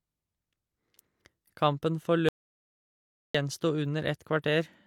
Kampen forløp gjensto under et kvarter.